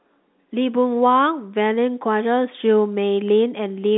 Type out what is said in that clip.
Lee Boon Wang Vivien Quahe Seah Mei Lin and Lim